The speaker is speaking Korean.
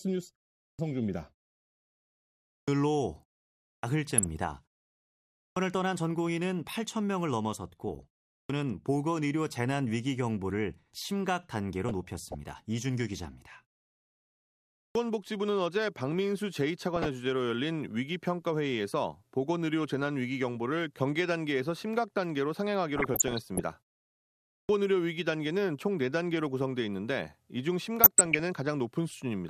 뉴스 장성주입니다. 오늘로 나흘째입니다. 병원을 떠난 전공의는 8천 명을 넘어섰고 정부는 보건의료 재난 위기 경보를 심각 단계로 높였습니다. 이준규 기자입니다. 보건복지부는 어제 박민수 제2차관의 주재로 열린 위기평가회의에서 보건의료 재난위기 경보를 경계 단계에서 심각 단계로 상향하기로 결정했습니다. 보건의료 위기 단계는 총 4단계로 구성되어 있는데 이 중 심각 단계는 가장 높은 수준입니다.